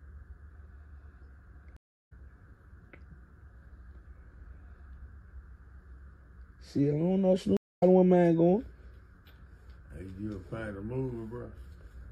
See, I don't know. Snoop one man going. Hey, you a a mover, bro.